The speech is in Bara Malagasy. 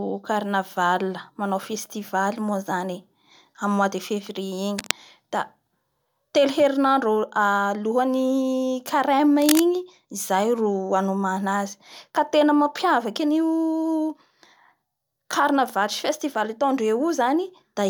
zay da ome azy agny i tana igny ho fiaraba